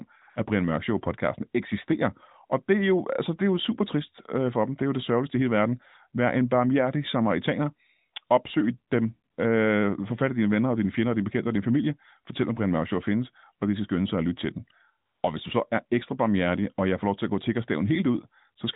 om, at Brian Mørk Show-podcasten eksisterer. Og det er jo, altså, det er jo super trist øh, for dem. Det er jo det sørgeligste i hele verden. Vær en barmhjertig samaritaner. Opsøg dem. Øh, få fat i dine venner og dine fjender og dine bekendte og din familie. Fortæl om Brian Mørk Show findes, og de skal skynde sig at lytte til den. Og hvis du så er ekstra barmhjertig, og jeg får lov til at gå tiggerstaven helt ud, så skal